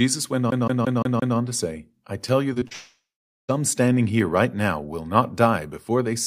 Jesus went on to say, I tell you the some standing here right now will not die before they see